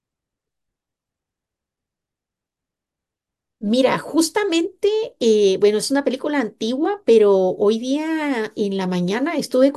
Mira, justamente, eh, bueno, es una película antigua, pero hoy día en la mañana estuve